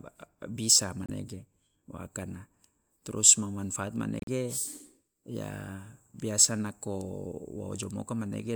bisa manege wa akana trus ma manfaat manege ya biasa nako wo ojomoka manege